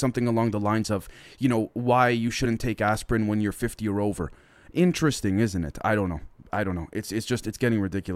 something along the lines of, you know, why you shouldn't take aspirin when you're 50 or over. Interesting, isn't it? I don't know. I don't know. It's it's just it's getting ridiculous.